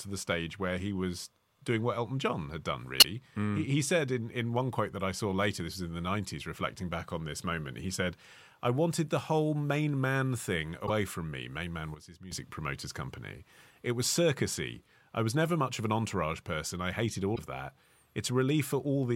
to the stage where he was doing what Elton John had done, really. Mm. He, he, said in, in one quote that I saw later, this was in the 90s, reflecting back on this moment, he said, I wanted the whole main man thing away from me. Main man was his music promoters company. It was circusy. I was never much of an entourage person. I hated all of that. It's a relief for all